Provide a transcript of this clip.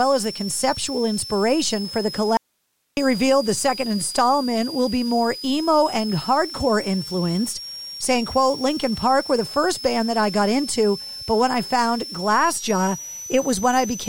well as the conceptual inspiration for the collection. He revealed the second installment will be more emo and hardcore influenced, saying, quote, Linkin Park were the first band that I got into, but when I found Glassjaw, it was when I became